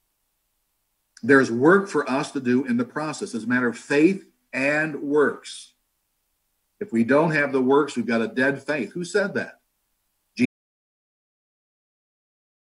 There's work for us to do in the process. As a matter of faith and works. If we don't have the works, we've got a dead faith. Who said that?